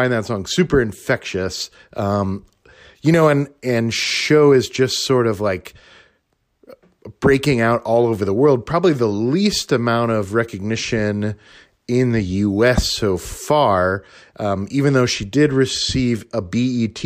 that song super infectious. Um, you know, and and Sho is just sort of like breaking out all over the world. Probably the least amount of recognition in the US so far, um, even though she did receive a BET